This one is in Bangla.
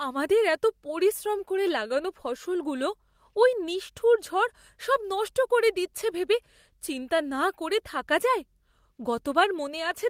আমাদের এতো পরিশ্রম করে লাগানো ফসলগুলো ওই নিষ্ঠুর ঝড় সব নষ্ট করে দিচ্ছে ভেবে চিন্তা না করে থাকা যায়! গতবার মনে আছে